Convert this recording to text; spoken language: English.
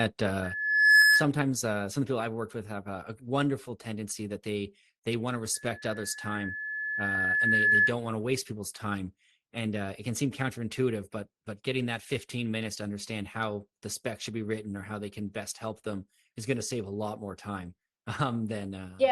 that uh, sometimes uh, some of the people I've worked with have a, a wonderful tendency that they they want to respect others' time uh, and they they don't want to waste people's time. And uh, it can seem counterintuitive, but but getting that 15 minutes to understand how the spec should be written or how they can best help them is going to save a lot more time um, than uh,